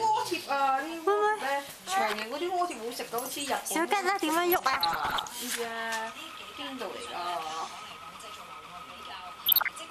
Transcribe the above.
鍋貼啊，唔係咧，長形嗰啲鍋貼好食到，好似日本。小吉咧點樣喐啊？呢啲啊？邊度嚟噶？